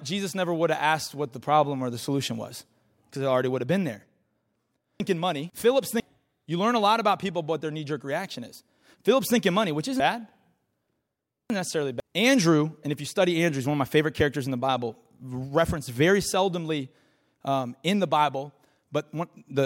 Jesus never would have asked what the problem or the solution was because it already would have been there. Philip's thinking money. You learn a lot about people, what their knee jerk reaction is. Philip's thinking money, which isn't necessarily bad. Andrew, and if you study Andrew, he's one of my favorite characters in the Bible, referenced very seldomly um, in the Bible. But one, the,